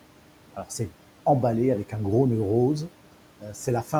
Alors c'est emballé avec un gros nœud rose. Euh, c'est la fin